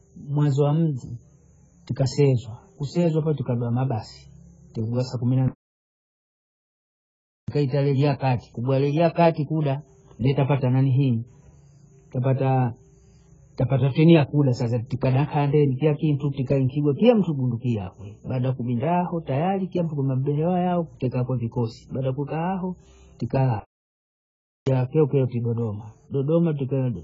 mweza wamumvi, tikasezwa kusezwa pale tuebwa na basi, tukwa saa kumi na tukaita reli ya kati, kubwa reli ya kati kuda, neitapata nanihii tapata tapata treni ya kuda sasa tikada kandeni kiya kintu tikaenkigo kiya bunduki yakwe baada ya kubinda hao tayari kila mtu kwenye mabehewa yao tekaa kwa vikosi, baada ya kukaa hao tikalawa moja akeketi Dodoma, Dodoma tukaenda